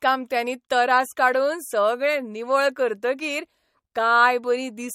शेतकामत्यांनी तरास काडून सगळें निवळ करतकीर काय बरीं